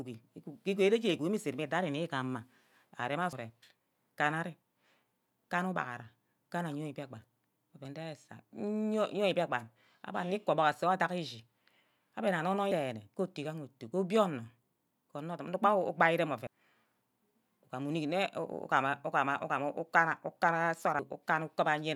achi udume idai ari nni ga amah awor sughuren kanna ari, kanna ubaghara, kana eyoi biakpan oven ndehe esah nyoi mbiakpan mme anor kubuk and aku adak eshi abbe nna anoi-noi denne ke otu igaha otu, ke obionor, ke onor ordum, mme gba anor ire-rem oven ugam emicknne